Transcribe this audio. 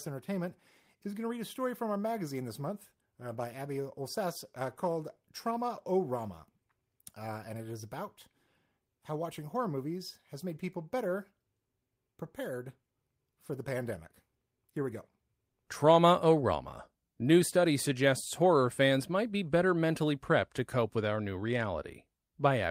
Entertainment is going to read a story from our magazine this month uh, by Abby Olcese uh, called Trauma O Rama. Uh, and it is about how watching horror movies has made people better prepared for the pandemic. Here we go. Trauma O Rama New study suggests horror fans might be better mentally prepped to cope with our new reality. By Abby